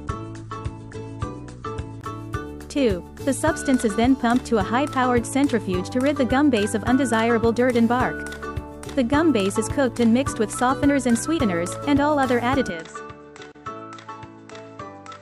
2. The substance is then pumped to a high-powered centrifuge to rid the gum base of undesirable dirt and bark. The gum base is cooked and mixed with softeners and sweeteners, and all other additives.